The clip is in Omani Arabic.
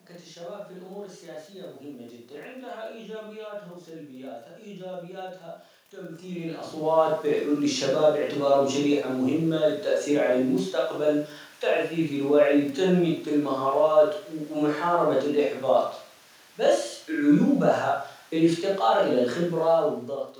الشباب في الأمور السياسية مهمة جدا ،عندها إيجابياتها ،و سلبياتها ، إيجابياتها تمثيل الأصوات -بال- للشباب باعتبارهم شريحة مهمة، التأثير على المستقبل، تعزيز الوعي ،تنمية المهارات ،-و-ومحاربة الإحباط ، بس عيوبها الإفتقار إلى الخبرة والضغط